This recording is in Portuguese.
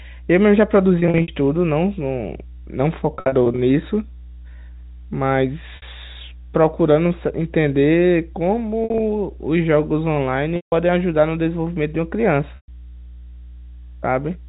eu mesmo já produzi um estudo, não, não, não focado nisso, mas procurando sa- entender como os jogos online podem ajudar no desenvolvimento de uma criança, sabe?